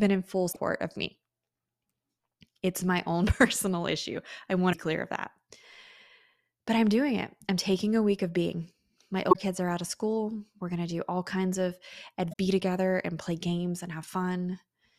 been in full support of me. It's my own personal issue. I want clear of that. But I'm doing it. I'm taking a week of being. My kids are out of school. We're going to do all kinds of be together and play games and have fun.